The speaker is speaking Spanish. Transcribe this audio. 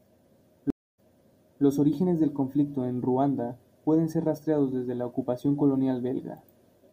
Los orígenes del conflicto en Ruanda pueden ser rastreados desde la ocupación colonial belga.